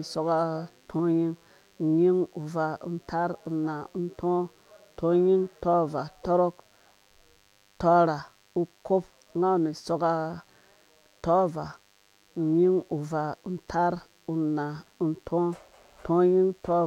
soka tɔnyin unyin uvaa taar unaa untɔɔ tɔnyin tɔvaa tɔrɔk tɔrha kop nga awuinu soka tɔvaa unyin uvaa taar unaa untɔɔ tɔnyin tɔvaa